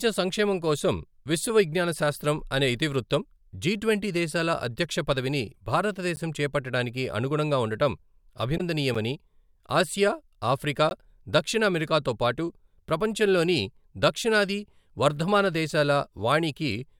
సంక్షేమం కోసం విశ్వ విజ్ఞానశాస్త్రం అనే ఇతివృత్తం, జి ట్వంటీ దేశాల అధ్యక్ష పదవిని భారతదేశం చేపట్టడానికి అనుగుణంగా ఉండటం అభినందనీయమని, ఆసియా, ఆఫ్రికా, దక్షిణఅమెరికాతో పాటు, ప్రపంచంలోని దక్షిణాది వర్ధమాన దేశాల వాణికి